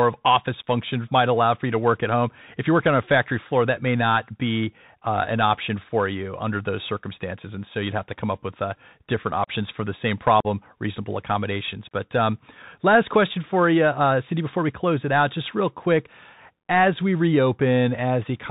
of office function might allow for you to work at home. If you're working on a factory floor, that may not be uh, an option for you under those circumstances, and so you'd have to come up with uh, different options for the same problem, reasonable accommodations. But um, last question for you, uh, Cindy, before we close it out, just real quick as we reopen, as the